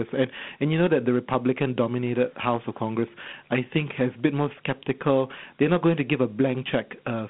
And, and you know that the Republican dominated House of Congress, I think, has been more skeptical. They're not going to give a blank check uh,